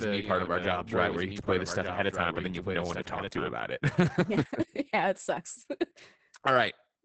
the you know the woe is me part of our jobs right where you get to play this stuff ahead of time but then you have no one to talk to about it yeah. yeah it sucks all right